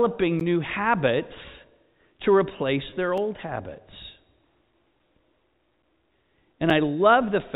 new habits to replace their old habits. And I love the